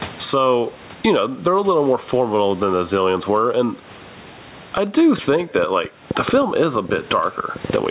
So, you know, they're a little more formidable than the Xiliens were. And I do think that, like, the film is a bit darker than we've seen.